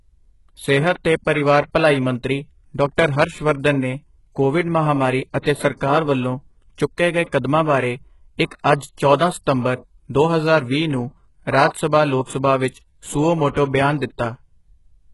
ਸਿਹਤ ਤੇ ਪਰਿਵਾਰ ਭਲਾਈ ਮੰਤਰੀ ਡਾਕਟਰ ਹਰਸ਼ ਵਰਧਨ ਨੇ ਕੋਵਿਡ ਮਹਾਮਾਰੀ ਅਤੇ ਸਰਕਾਰ ਵੱਲੋਂ ਚੁੱਕੇ ਗਏ ਕਦਮਾਂ ਬਾਰੇ ਇੱਕ ਅੱਜ ਚੌਂਦਾ ਸਤੰਬਰ ਦੋ ਹਜ਼ਾਰ ਵੀਹ ਨੂੰ ਰਾਜ ਸਭਾ ਲੋਕ ਸਭਾ ਵਿੱਚ ਸੁਓ ਮੋਟੋ ਬਿਆਨ ਦਿੱਤਾ